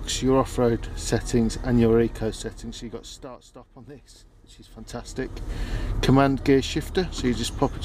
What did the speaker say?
your off-road settings and your eco settings. So you've got start stop on this, which is fantastic. Command gear shifter, so you just pop it